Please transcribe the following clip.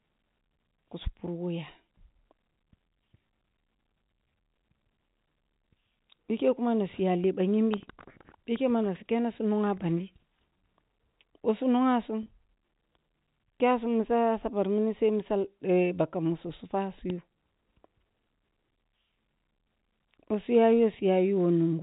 ku su pur who ya. Bikeh kuma na suya leh ba nyimbi bikeh mm ana su kene na su nongh a bandi boh su nonngh asum kyasum misa asabar mini se misa bah kam musu su fwa su yu. Boh suya yuwe suya yu who nungu